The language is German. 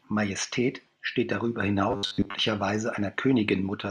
"Majestät" steht darüber hinaus üblicherweise einer Königinmutter